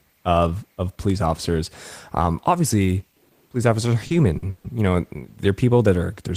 of of police officers. Um, obviously, police officers are human. You know, they're people that are there's